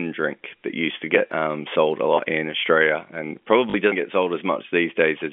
drink that used to get um, sold a lot in Australia and probably doesn't get sold as much these days as